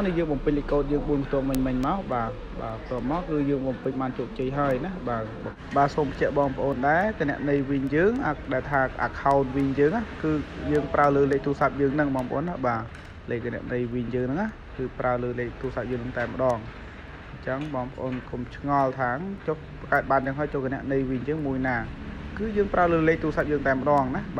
នេះយើងបំពេញលេខកូដយើង4ផ្ទាល់មិញមិញមក បាទបាទតបមកគឺយើងបំពេញបានជោគជ័យហើយណាបាទបាទសូមបញ្ជាក់បងប្អូនដែរតំណែងនៃវិញយើងដែលថា account វិញយើង គឺយើងប្រើលើលេខទូរស័ព្ទយើងហ្នឹងបងប្អូនណាបាទលេខតំណែងវិញយើងហ្នឹងណាគឺប្រើលើលេខទូរស័ព្ទយើងតែម្ដងអញ្ចឹងបងប្អូនកុំឆ្ងល់ថាចុះបង្កើតបានយ៉ាងហើយចុះគណនីវិញយើងមួយណាគឺយើងប្រើលើលេខទូរស័ព្ទយើងតែម្ដងណាប